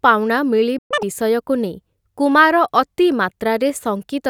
ପାଉଣା ମିଳିବା ବିଷୟକୁ ନେଇ କୁମାର ଅତି ମାତ୍ରାରେ ଶଙ୍କିତ